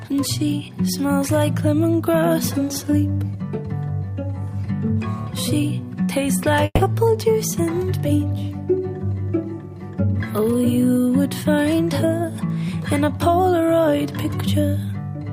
And she smells like lemongrass and sleep. She tastes like apple juice and beach. Oh, you would find her in a Polaroid picture.